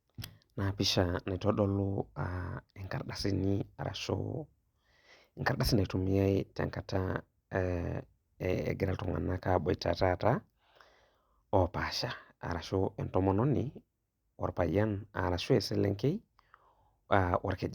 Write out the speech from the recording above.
naa pisha naitodolu aah inkardasini arashu enkardasi naitumiyai tenkata eh ekira iltunganak aaboita taata, opaasha, arashu entomononi orpayian arashu eselenkei ah